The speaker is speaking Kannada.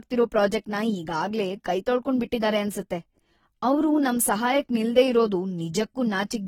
ಪ್ರಾಜೆಕ್ಟ್‌ನ ಈಗಾಗ್ಲೇ ಕೈತೊಳ್ಕೊಂಡ್ಬಿಟಿದಾರೆ‌ ಅನ್ಸತ್ತೆ, ಅವ್ರು ನಮ್‌ ಸಹಾಯಕ್‌ ನಿಲ್ದೇ ಇರೋದು ನಿಜಕ್ಕೂ ನಾಚಿಕ್ಗೇಡು.